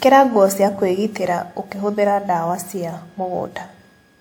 ĩkĩra nguo cia kwĩgitĩra ũkĩhũthĩra ndawa cia mũgunda.